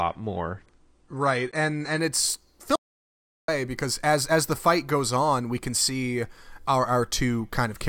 lot more. Right, and and it's filmed way because as as the fight goes on, we can see our our two kind of